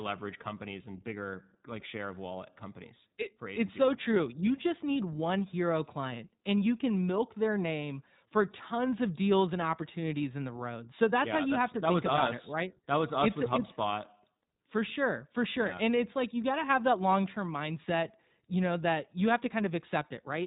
leverage companies and bigger like share of wallet companies it, it's so work. true you just need one hero client and you can milk their name for tons of deals and opportunities in the road so that's yeah, how you that's, have to think about us. it right that was us it's, with hubspot for sure for sure yeah. and it's like you got to have that long-term mindset you know, that you have to kind of accept it, right?